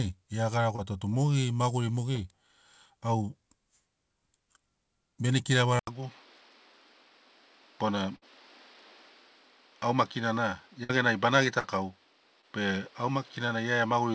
gia a garagoato tu mogeri maguri mogeri au bene kiravaragu bona au makina na gia genai bana gitakau be au makina na ia e magurini